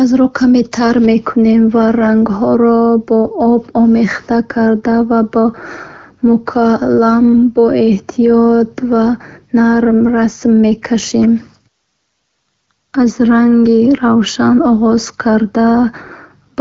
каме тар мекунем, ва рангҳоро бо об омехта карда ва бо кисточка боэҳтиёт ва нарм расм мекашем. Аз рангҳои равшан оғоз карда,